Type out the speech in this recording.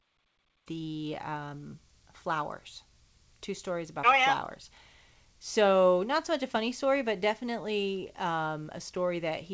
of the um, flowers. Two stories about oh, the yeah. flowers. So not so much a funny story, but definitely um, a story that